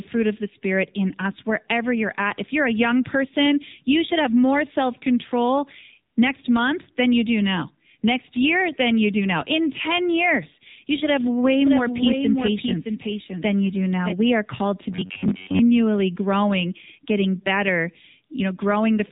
fruit of the Spirit in us, wherever you're at. If you're a young person, you should have more self control next month than you do now, next year than you do now. In 10 years, you should have way more peace and patience than you do now. We are called to be continually growing, getting better you know, growing the